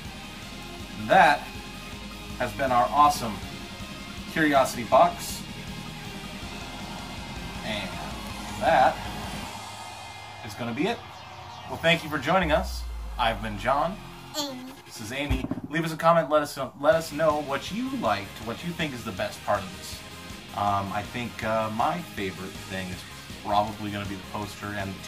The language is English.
that has been our awesome Curiosity Box. And that is going to be it. Well, thank you for joining us. I've been John. Amy. This is Amy leave us a comment. Let us know, let us know what you liked, what you think is the best part of this. Um, I think uh, my favorite thing is probably going to be the poster and the